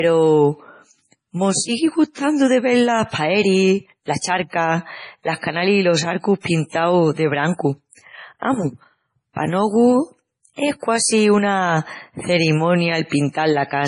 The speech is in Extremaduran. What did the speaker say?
peru mos sigui gustandu de vel las paeris, las charcas, las canalis i los arcus pintaus de brancu. Amus, pa nogu es quasi qu'una cerimonia el pintal la